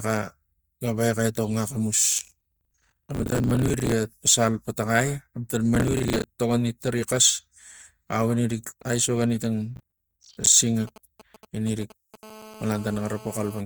gavexa gavexa etong axamus xematan manui riga pasal patagai xematan manui riga togori tarixas au ini rik aisokini tang tang singa ina rik malantana xarapo xalapang